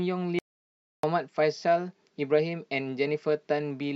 Yong Muhammad Faishal Ibrahim and Jennifer Tan Bee